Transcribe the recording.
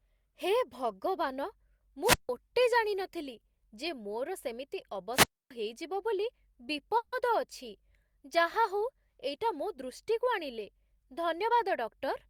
ହେ ଭଗବାନ! ମୋଟେ ଜାଣି ନଥିଲି ଯେ ମୋର ସେମିତି ଅବସ୍ଥା ହେଇଯିବ ବୋଲି ବିପଦ ଅଛି । ଯାହା ହଉ ଏଇଟା ମୋ ଦୃଷ୍ଟିକୁ ଆଣିଲେ, ଧନ୍ୟବାଦ, ଡକ୍ଟର୍ ।